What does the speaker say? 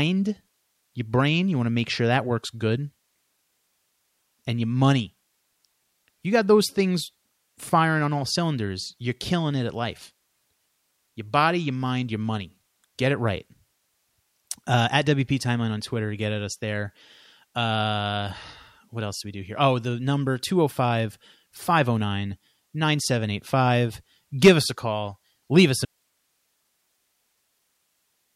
mind, your brain, you want to make sure that works good, and your money. You got those things firing on all cylinders, you're killing it at life. Your body, your mind, your money. Get it right. Uh, at WP Timeline on Twitter to get at us there. Uh, what else do we do here? Oh, the number 205 509 9785. Give us a call, leave us a